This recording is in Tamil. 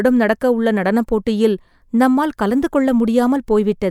வருடம் நடக்க உள்ள நடனப்போட்டியில் நம்மால் கலந்து கொள்ள முடியாமல் போய்விட்டதே